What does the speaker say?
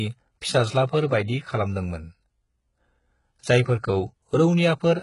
फिसाज्लाफोर बायदि खालामदोंमोन, जायफोरखौ रौनियाफोर